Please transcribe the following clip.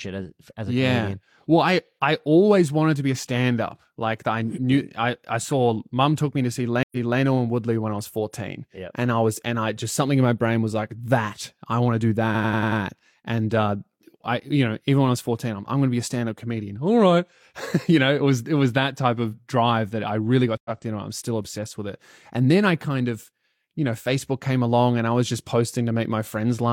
it as, as a yeah. comedian? Well, I, I always wanted to be a stand up. Like I knew I, I saw mum took me to see Leno and Woodley when I was 14. Yep. And I was and I just something in my brain was like that. I want to do that. And uh, I, you know, even when I was 14, I'm, I'm going to be a stand up comedian. All right. you know, it was, it was that type of drive that I really got sucked into. I'm still obsessed with it. And then I kind of, you know, Facebook came along and I was just posting to make my friends